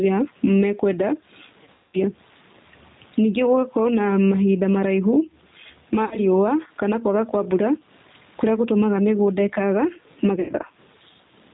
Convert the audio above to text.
rĩrĩa mekwenda kwendia. Ningĩ gũgakorwo na mahinda maraihũ ma riũa kana kwaga kwa mbura kũrĩa gũtũmaga mĩgũnda ĩkwaga magetha.